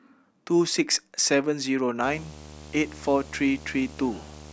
two six seven zero nine eight four three three two